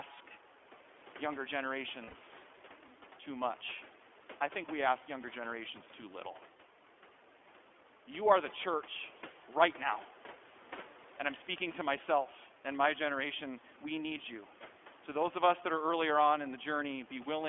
ask younger generations too much. I think we ask younger generations too little. You are the church right now. And I'm speaking to myself and my generation. We need you. To those of us that are earlier on in the journey, be willing